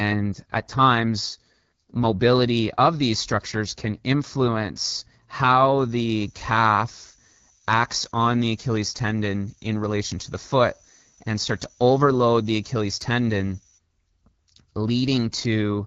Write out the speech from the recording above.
And at times, mobility of these structures can influence how the calf acts on the Achilles tendon in relation to the foot and start to overload the Achilles tendon, leading to